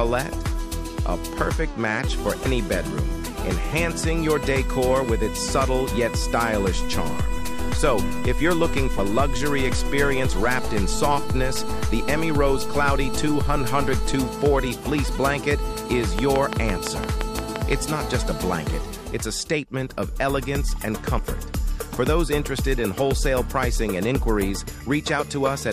palette? A perfect match for any bedroom, enhancing your decor with its subtle yet stylish charm. So, if you're looking for a luxury experience wrapped in softness, the EmiRose Cloudy 200 240 fleece blanket is your answer. It's not just a blanket, it's a statement of elegance and comfort. For those interested in wholesale pricing and inquiries, reach out to us at